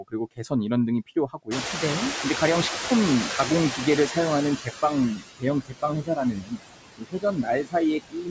그리고 개선 이런 등이 필요하고요. 네. 이제 가령 식품 가공 기계를 사용하는 제빵 대형 제빵 회사라면은 회전 날 사이에 게임을